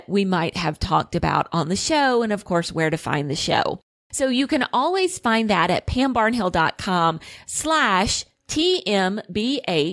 we might have talked about on the show, and of course, where to find the show. So you can always find that at pambarnhill.com slash TMBH